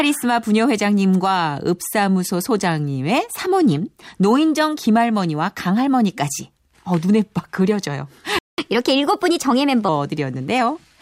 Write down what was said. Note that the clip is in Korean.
카리스마 부녀 회장님과 읍사무소 소장님의 사모님, 노인정 김할머니와 강할머니까지 어, 눈에 막 그려져요. 이렇게 일곱 분이 정예 멤버들이었는데요.